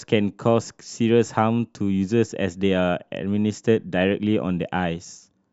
can cause serious harm to users as they are administered directly on the eyes